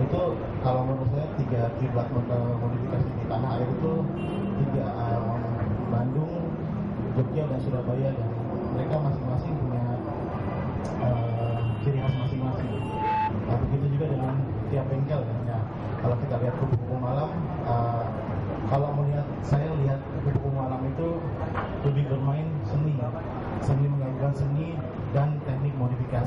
itu kalau menurut saya tiga kiblat modifikasi di tanah air itu tiga Jogja dan Surabaya dan mereka masing-masing punya eh, ciri khas masing-masing. Nah, begitu juga dengan tiap bengkel. Kan, ya. Kalau kita lihat kubu buku malam, uh, kalau melihat saya lihat buku-buku malam itu lebih bermain seni, seni menggambarkan seni dan teknik modifikasi.